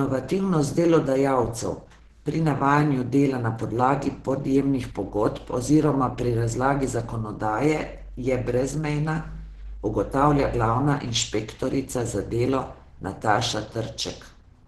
Inovativnost delodajalcev pri navajanju dela na podlagi podjemnih pogodb oziroma pri razlagi zakonodaje je brezmejna, ugotavlja glavna inšpektorica za delo Nataša Trček.